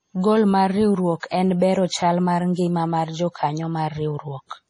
gol mar riwruok en bero chal mar ngima mar jokanyo mar riwruok